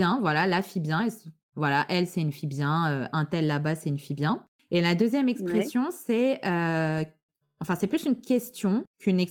bien, voilà, la fille bien, voilà, elle, c'est une fille bien, euh, un tel là-bas, c'est une fille bien. Et la deuxième expression, c'est, euh, enfin, c'est plus une question qu'une